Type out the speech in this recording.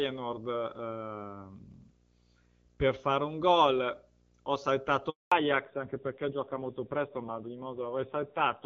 Feyenoord eh, per fare un gol. Ho saltato l'Ajax anche perché gioca molto presto, ma ad ogni modo l'avrei saltato.